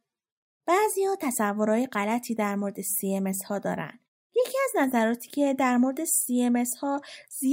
بعضی تصورهای غلطی در مورد CMS ها دارن. یکی از نظراتی که در مورد CMS ها زیاد